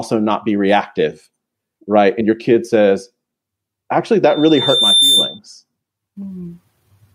also not be reactive right and your kid says actually that really hurt my feelings mm-hmm.